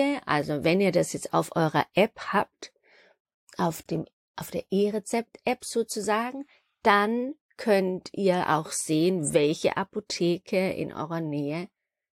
also wenn ihr das jetzt auf eurer App habt, auf dem auf der E-Rezept-App sozusagen, dann könnt ihr auch sehen, welche Apotheke in eurer Nähe